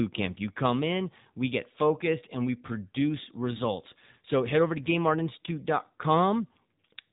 camp. You come in, we get focused, and we produce results. So head over to GameArtInstitute.com.